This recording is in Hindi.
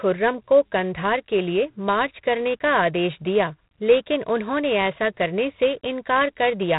खुर्रम को कँधार के लिए मार्च करने का आदेश दिया, लेकिन उन्होंने ऐसा करने से इनकार कर दिया।